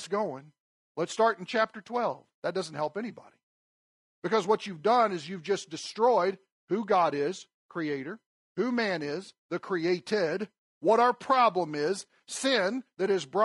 going? Let's start in chapter 12. That doesn't help anybody. Because what you've done is you've just destroyed who God is, creator, who man is, the created, what our problem is, sin that is brought